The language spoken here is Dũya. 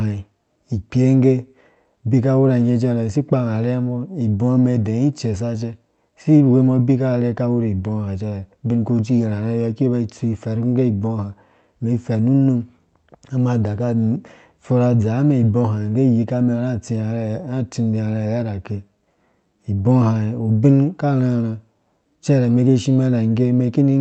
hã ikpe nge abika wuna nge cɛrɛ si kpang arɛ mbo ibɔɔ mɛɛ dɛ itsesa cɛ si wumbɔ bika ibɔɔ ha cɛrɛ binku irhu rhã kiba tsĩ ifɛrh kinge ibɔɔ mɛn fɛnu num ngã mã. daka furha dza mɛn ibɔɔ hã ubin akarhãrhã cɛrɛ mɛn ki shimɛn na ngge mɛn kinĩ